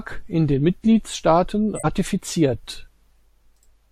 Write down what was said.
in den Mitgliedstaaten ratifiziert.